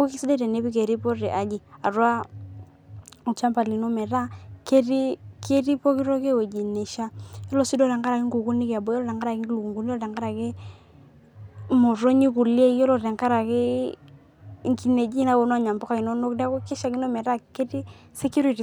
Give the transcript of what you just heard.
kisidai tenipik eripoto atua olchamba lino meeta keetii pookin toki eweji naishaa. Ore sii tankarakiii nkukunik tankaraki lukunguni tankaraki imotonyi kulie inkenji napuonu anya mpuka inonok neeku kishaikino peeku keeti security